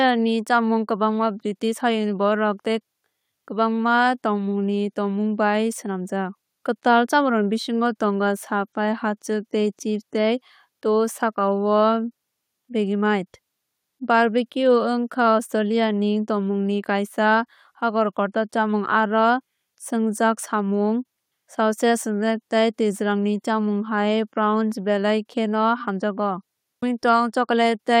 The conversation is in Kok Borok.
chamung kwbangma British Hayungni borokrok tei kwbangma tongmungni tongmung bai swnamjak. Kwtal chamungrokni bisingo tongo sa pai hachwk tei chips tei toast sakao vegemite. Barbecue wngkha australia ni tongmung ni kaisa kotor kotor chamung aro swngjak samun sausage snags tei twijlang ni chamung hai prawns belai kheno hamjakgo. Lamingtons chocolate tei